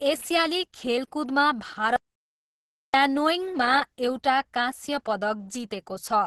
एसियाली खेलकुदमा भारतले क्यानोइङमा एउटा काँस्य पदक जितेको छ।